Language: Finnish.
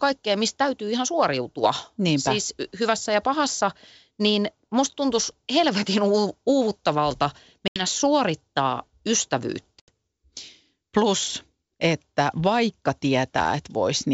kaikkea, mistä täytyy ihan suoriutua. Niinpä. Siis hyvässä ja pahassa, niin musta tuntuisi helvetin uuvuttavalta suorittaa ystävyyttä. Plus, että vaikka tietää, että voisi